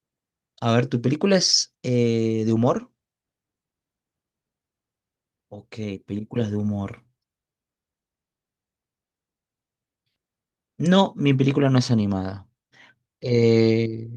A ver, ¿tu película es eh, de humor? Ok, películas de humor. No, mi película no es animada. Eh,